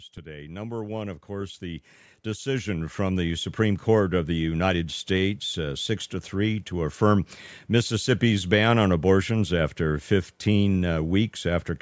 today. Number one, of course, the decision from the Supreme Court of the United States, uh, six to three, to affirm Mississippi's ban on abortions after 15 uh, weeks after